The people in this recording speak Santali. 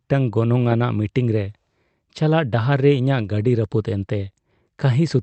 ᱢᱤᱫᱴᱟᱝ ᱜᱚᱱᱚᱝᱼᱟᱱᱟᱜ ᱢᱤᱴᱤᱝ ᱨᱮ ᱪᱟᱞᱟᱜ ᱰᱟᱦᱟᱨ ᱨᱮ ᱤᱧᱟᱹᱜ ᱜᱟᱹᱰᱤ ᱨᱟᱹᱯᱩᱫ ᱮᱱᱛᱮ ᱠᱟᱺᱦᱤᱥ